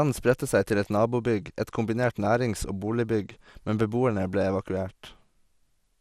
Brannen spredte seg til et nabobygg, et kombinert nærings- og boligbygg, men beboerne ble evakuert.